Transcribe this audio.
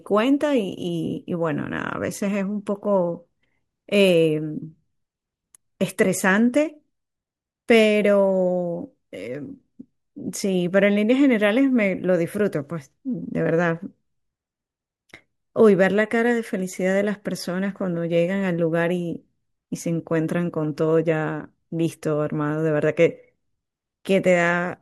cuenta y, y- y bueno, nada, a veces es un poco eh, estresante Pero eh, sí, pero en líneas generales me lo disfruto, pues, de verdad. Uy, ver la cara de felicidad de las personas cuando llegan al lugar y, y se encuentran con todo ya listo, armado, de verdad que, que te da,